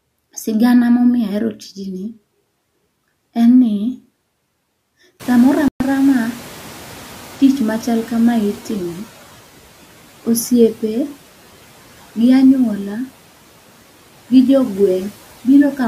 sigana ma omiyo ahero tijni, en ni, saa moro amora ma tich machal kamae itimo, osiepe, gi anywola, gi jo gweng' biro